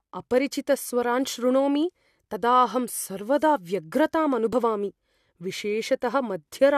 अपरिचितस्वरान् शृणोमि, तदा अहं सर्वदा व्यग्रताम् अनुभवामि, विशेषतः मध्यरात्रौ।